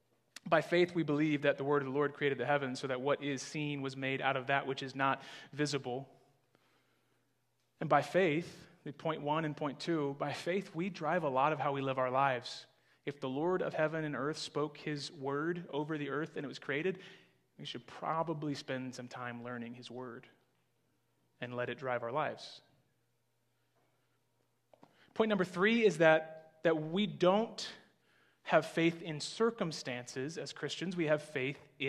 By faith, we believe that the word of the Lord created the heavens so that what is seen was made out of that which is not visible. And by faith, point one and point two, by faith, we drive a lot of how we live our lives. If the Lord of heaven and earth spoke his word over the earth and it was created, we should probably spend some time learning his word and let it drive our lives. Point number three is that, that we don't have faith in circumstances as Christians, we have faith